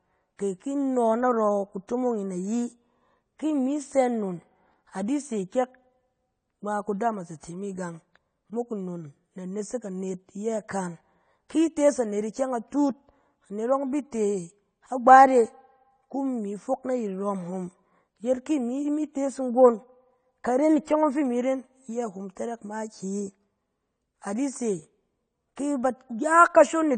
kɛ kin nɔ narɔ kutomong in ayi, ki mi sɛ nnon, a di se kyɛk, ngma kudam azatse mi gang, mok nnon na nesek anet iyɛ kan. Ki tees anet ikyɛng atut, anet yɔng bi te agbat e, kum imi fok ayit irom hom, yet ki imi mi tees nggon, ka ren ikyɛng ɔng fi imi ren, iyɛ hom tɛrɛk makiyi. A di se ki ba ya- kashon ni